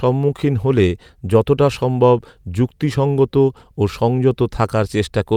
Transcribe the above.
সম্মুখীন হ’লে যতটা সম্ভব যুক্তিসঙ্গত ও সংযত থাকার চেষ্টা